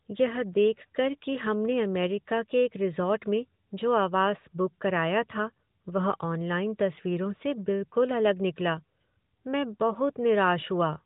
यह देख कर कि हमने अमेरिका के एक रिसॉर्ट में जो आवास बुक कराया था वह ऑनलाइन तस्वीरों से बिलकुल अलग निकला, मैं बहुत निराश हुआ।